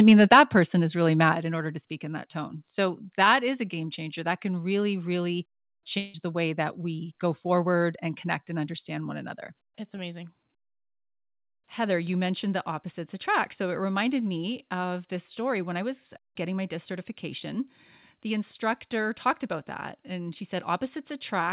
mean that that person is really mad in order to speak in that tone. So that is a game changer. That can really, really change the way that we go forward and connect and understand one another. It's amazing. Heather, you mentioned the opposites attract. So it reminded me of this story when I was getting my disc certification. The instructor talked about that and she said, opposites attract